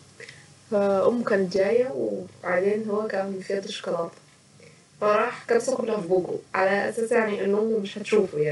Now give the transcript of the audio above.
فامه كانت جاية وبعدين هو كان في يد الشوكولاتة فراح كبسها كلها في بقه على اساس يعني ان امه مش هتشوفه